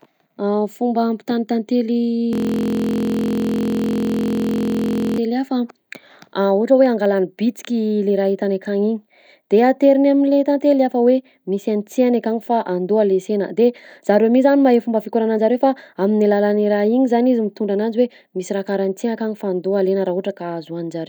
Fomba ampitan'ny tantely tantely hafa: ohatra hoe angalany bitiky le raha hitany akagny igny de ateriny am'le tantely hafa hoe misy an'ity any akagny fa andao alainsena, de zareo mi zany mahay fikoragnan'jareo fa amin'ny alalan'ny i raha igny zany izy mitondra ananjy hoe misy raha karahan'ity akagny fa andao alaina raha ohatra ka azo hohanin'jareo